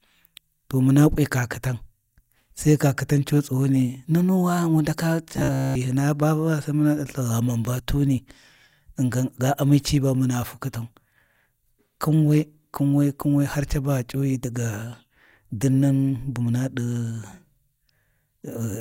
to muna kwi kakhitan sai kakhi tan cuu tsughuni nunuwa wu ndaka ca ghi hi ba Vuwa? Sai muna ɗalthi ghaman ba tuni, ghingin ga ami ci ba muna fakhitau. Khin we khin we khin we, har caba ghi c’uwi daga dinnan bu muna ɗi